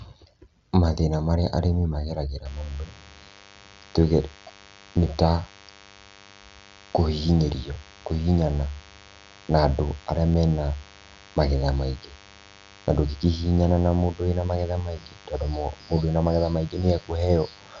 Mathĩna marĩa arĩmi magereagĩra ma mbeca tuge rĩ, nĩ ta kũhihinyĩrio kũhihinyana na andũ arĩa mena magetha maingĩ na ndũngĩkĩhihinyana na mũndũ wĩna magetha maingĩ, tondũ mũndũ wĩna magetha maingĩ nĩ we ekũheo